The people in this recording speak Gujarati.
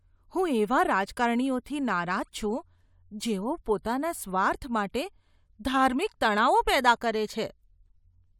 હું એવા રાજકારણીઓથી નારાજ છું, જેઓ પોતાના સ્વાર્થ માટે ધાર્મિક તણાવો પેદા કરે છે.